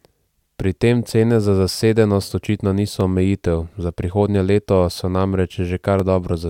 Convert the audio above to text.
Pri tem cene za zasedenost očitno niso omejitev, za prihodnje leto so namreč že kar dobro